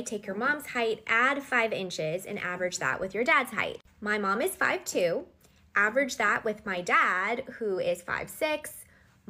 take your mom's height, add five inches, and average that with your dad's height. My mom is 5'2, average that with my dad, who is 5'6